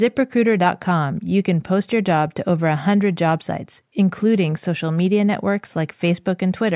ziprecruiter.com, you can post your job to over 100 job sites, including social media networks like Facebook and Twitter,